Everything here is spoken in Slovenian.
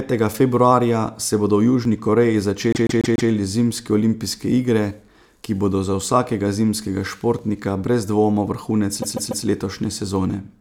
Devetega februarja se bodo v Južni Koreji začele zimske olimpijske igre, ki bodo za vsakega zimskega športnika brez dvoma vrhunec letošnje sezone.